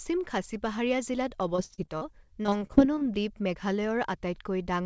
পশ্চিম খাছী পাহাৰীয়া জিলাত অৱস্থিত নংখনুম দ্বীপ মেঘালয়ৰ আটাইতকৈ ডাঙৰ